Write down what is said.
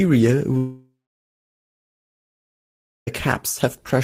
exterior was the cabs have